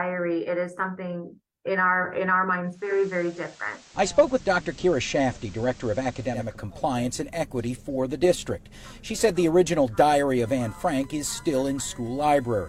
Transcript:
diary it is something in our in our minds very very different. I spoke with Dr. Kira Shafty, director of academic compliance and equity for the district. She said the original Diary of Anne Frank is still in school libraries.